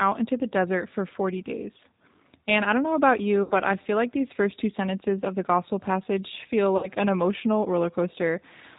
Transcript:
out into the desert for 40 days. And I don't know about you, but I feel like these first two sentences of the gospel passage feel like an emotional roller coaster